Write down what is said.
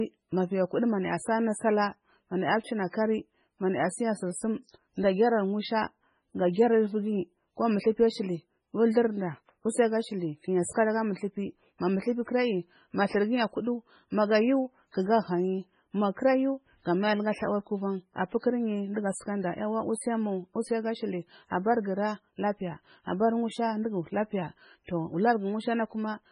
maviyi akutu kiya salana sallah manaya achina kari manaya asiya siri sum ga gayari ngusha ga giyari iviri ginyi ko ma muthupi ashili gu uthuri da usi aga shili ga sikari aga muthupi ma muthupi kira ayi magu ayu ga ahayi magu ayu ga mayi arathawar kuvan apukunyi dugu asukanda yauwa usi aga shili bari gura lapiya bari ngusha lapiya. To ulurigu ngusha nakuma